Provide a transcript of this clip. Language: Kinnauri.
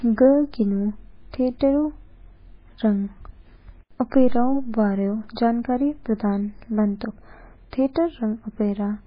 ग किनू थिएटर रंग ओपेराऊ बारे जानकारी प्रदान लानतोक। थिएटर रंग ओपेरा